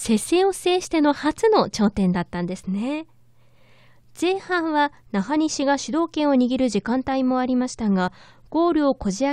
接戦を制しての初の頂点だったんですね前半は那覇西が主導権を握る時間帯もありましたがゴールをこじ開